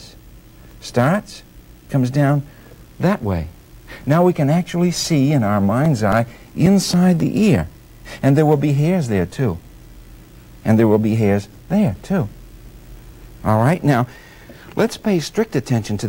Starts, comes down that way. Now we can actually see in our mind's eye inside the ear. And there will be hairs there, too. And there will be hairs there, too. All right, now let's pay strict attention to